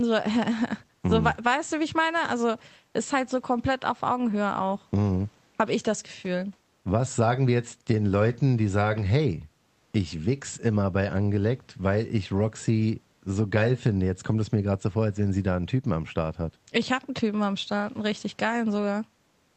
so. so mhm. we weißt du, wie ich meine? Also ist halt so komplett auf Augenhöhe auch. Mhm. Habe ich das Gefühl. Was sagen wir jetzt den Leuten, die sagen, hey, ich wichs immer bei Angeleckt, weil ich Roxy so geil finde. Jetzt kommt es mir gerade so vor, als wenn sie da einen Typen am Start hat. Ich habe einen Typen am Start, einen richtig geilen sogar.